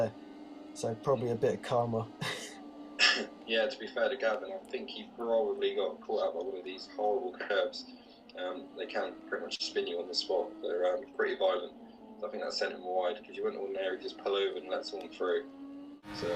So probably a bit of karma. yeah, to be fair to Gavin, I think he probably got caught out by one of these horrible curves. Um, they can pretty much spin you on the spot. They're um, pretty violent. I think that sent him wide because you wouldn't ordinarily just pull over and let someone through. So